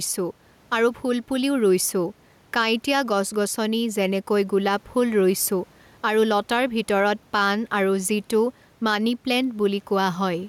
ৰুইছোঁ আৰু ফুলপুলিও ৰুইছোঁ কাঁইটীয়া গছ গছনি যেনেকৈ গোলাপফুল ৰুইছোঁ আৰু লতাৰ ভিতৰত পান আৰু যিটো মানিপ্লেণ্ট বুলি কোৱা হয়